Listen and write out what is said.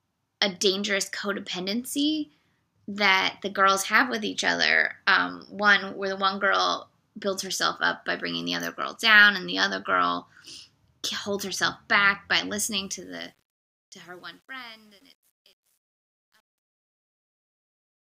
a dangerous codependency that the girls have with each other. Um, one, where the one girl builds herself up by bringing the other girl down, and the other girl holds herself back by listening to the to her one friend, and it's it's a really sad